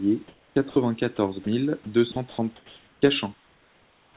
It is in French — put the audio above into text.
quatre-vingt-quatorze mille deux cent trente Cachan